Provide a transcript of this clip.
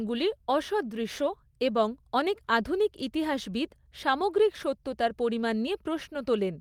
অসদৃশ এবং অনেক আধুনিক ইতিহাসবিদ সামগ্রিক সত্যতার পরিমাণ নিয়ে প্রশ্ন তোলেন।